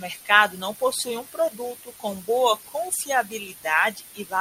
mercado não possui um produto com boa confiabilidade e